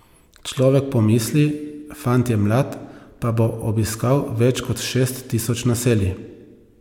Človek pomisli, fant je mlad, pa bo obiskal več kot šest tisoč naselij.